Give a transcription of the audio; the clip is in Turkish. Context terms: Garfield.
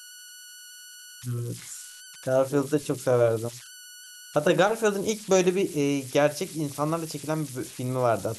Evet. Garfield'ı da çok severdim. Hatta Garfield'ın ilk böyle bir e, gerçek insanlarla çekilen bir filmi vardı